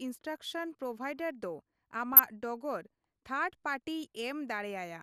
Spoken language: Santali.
ᱤᱱᱥᱴᱨᱟᱠᱥᱚᱱ ᱯᱨᱳᱵᱷᱟᱭᱰᱟᱨ ᱫᱚ ᱟᱢᱟᱜ ᱰᱚᱜᱚᱨ ᱛᱷᱟᱨᱰ ᱯᱟᱨᱴᱤᱭ ᱮᱢ ᱫᱟᱲᱮ ᱟᱭᱟ